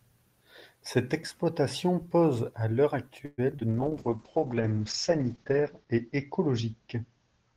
Cette exploitation pose à l'heure actuelle de nombreux problèmes sanitaires et écologiques.